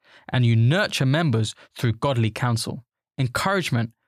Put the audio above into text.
and you nurture members through godly counsel, encouragement,